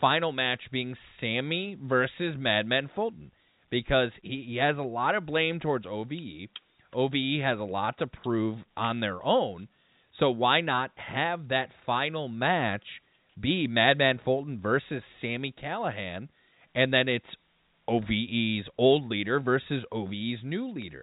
final match being Sami versus Madman Fulton because he, he has a lot of blame towards OVE. OVE has a lot to prove on their own. So why not have that final match be Madman Fulton versus Sami Callihan? And then it's OVE's old leader versus OVE's new leader.